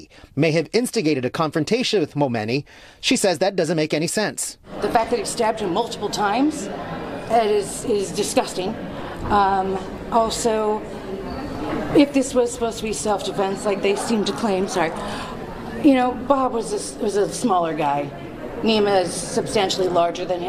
may have instigated a confrontation with Momeni. She says that doesn't make any sense. The fact that he stabbed him multiple times that is, is disgusting. Um, also, if this was supposed to be self-defense, like they seem to claim, sorry, you know, Bob was a, was a smaller guy Nima is substantially larger than him.